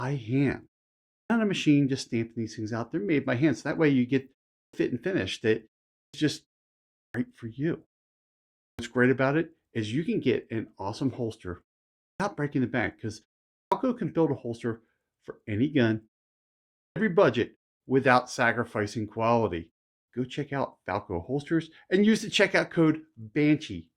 by hand. not a machine just stamping these things out. They're made by hand. So that way you get the fit and finish that just right for you. what's great about it is you can get an awesome holster without breaking the bank because Falco can build a holster for any gun, every budget, without sacrificing quality. Go check out Falco Holsters and use the checkout code Banshee